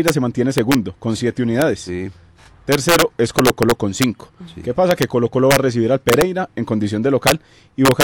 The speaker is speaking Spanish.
se mantiene segundo con 7 unidades. Sí. Tercero es Colo Colo con cinco. ¿Qué pasa? Que Colo Colo va a recibir al Pereira en condición de local y Boca